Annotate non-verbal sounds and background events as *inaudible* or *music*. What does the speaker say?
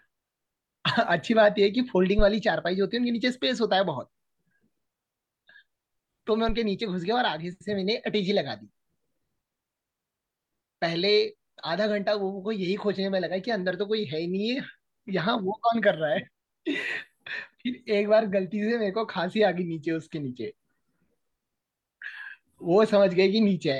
*laughs* अच्छी बात यह है कि फोल्डिंग वाली चारपाई जो होती है उनके नीचे स्पेस होता है बहुत तो मैं उनके नीचे घुस गया और आगे से मैंने अटैची लगा दी पहले आधा घंटा वो को यही खोजने में लगा कि अंदर तो कोई है ही नहीं है यहाँ वो कौन कर रहा है *laughs* फिर एक बार गलती से मेरे को खांसी आ गई नीचे उसके नीचे वो समझ गए कि नीचे है